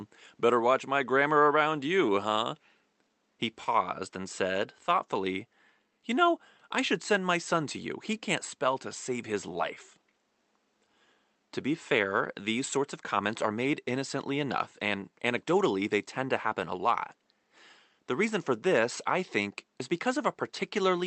Better watch my grammar around you, huh? He paused and said, thoughtfully, You know, I should send my son to you. He can't spell to save his life. To be fair, these sorts of comments are made innocently enough, and anecdotally, they tend to happen a lot. The reason for this, I think, is because of a particularly